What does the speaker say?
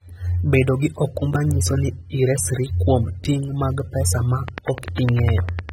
Bedo gi okumba nyiso ni iresri kuom ting' mag pesa ma ok igeno.